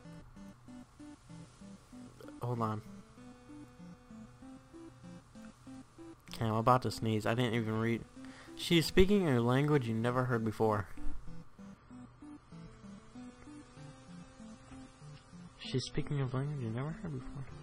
hold on. Okay, I'm about to sneeze. I didn't even read. She's speaking a language you never heard before. She's speaking a language you never heard before.